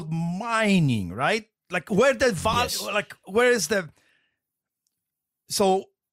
mining, right? Like where the value, yes. like where is the so